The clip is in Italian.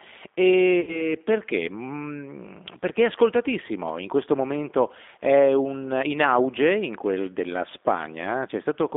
e perché? Mm, perché è ascoltatissimo, in questo momento è un, in auge, in quel della Spagna, ci è stato